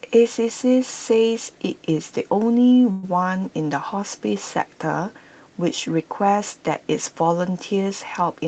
Assisi says IT is the only one in the hospice sector which requests that its volunteers help